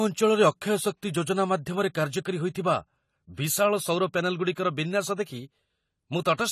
ଅଞ୍ଚଳରେ ଅକ୍ଷୟ ଶକ୍ତି ଯୋଜନା ମାଧ୍ୟମରେ କାର୍ଯ୍ୟକାରୀ ହୋଇଥିବା ବିଶାଳ ସୌର ପ୍ୟାନେଲଗୁଡ଼ିକର ବିନ୍ୟାସ ଦେଖି ମୁଁ ତଟସ୍ଥ